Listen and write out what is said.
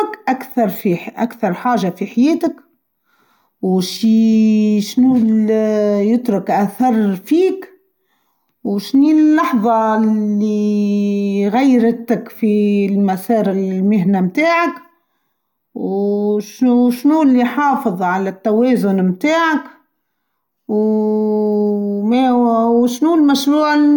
أكثر حاجة في حياتك ؟ وشنو اللي يترك أثر فيك ؟ وشنين اللحظة اللي غيرتك في المسار المهنة متاعك ؟ وشنو اللي حافظ على التوازن متاعك ؟ وشنو المشروع اللي